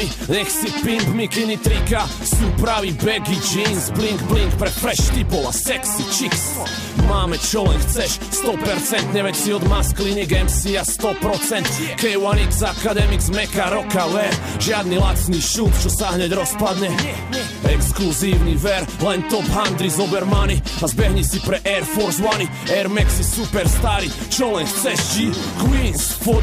nech si pimp Mikiny trika, sú pravý baggy jeans Blink blink pre fresh typov a sexy chicks Máme čo len chceš, 100% Neveď si od maskliny MC a 100% K1X, Academics, Meka, Roka, ver, Žiadny lacný šup, čo sa hneď rozpadne Exkluzívny ver, len top 100 zober money A zbehni si pre Air Force One Air Maxi, starý, challenge, chcesz Queens, for